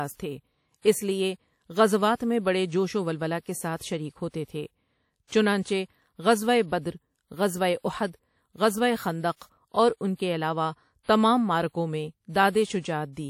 تھے، اس لیے غزوات میں بڑے جوش و ولولہ کے ساتھ شریک ہوتے تھے، چنانچہ غزوہ بدر، غزوہ احد ، غزوہ خندق اور ان کے علاوہ تمام معرکوں میں داد شجاعت دی۔